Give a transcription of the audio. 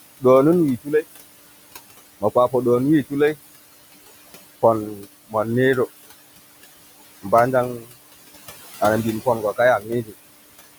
ɗọọnụn wịị tụlẹị mọ kwapọ ɗọọn wii tụlẹị pọn mọ nịịdụ nbaansan anambịịn pọngọ ka yaag nịịjị